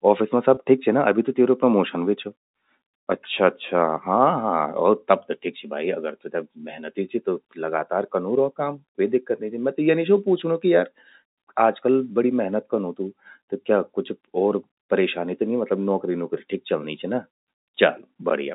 ऑफिस मां सब ठिक चि ना, अभि त त्येरु प्रमोशन व्हे छो। अच्छा अच्छा हां हां ओ तब त ठिक चि भाई अब अगर त्वेतचे मेहनति चि त लगातार कनू रौ काम। क्वे दिक्कत नी चि, मैं त यनि छो पूछणूं कि यार आजकल बड़ि मेहनत कनू तु। त क्या कुछ ओर परेशानि त नी मतलब नौकरी नूकरु ठिक चल्लीं चि ना? चल बढ़िया।